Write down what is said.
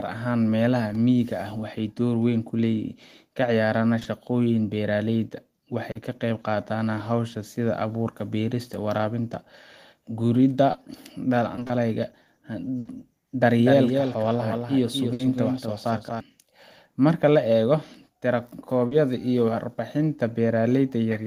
ahaan meelaha miyiga ah, waxay door aad u weyn ka ciyaaraan shaqooyinka beeraleyda. Waxay ka qeyb qaataan hawlaha sida abuurka beerista, waraabinta, guridda dalagyada, daryeelka xoolaha, iyo suuqgeynta wax-soo-saarka. Marka la eego tirakoobyada iyo warbixinaha beeraleyda yaryar,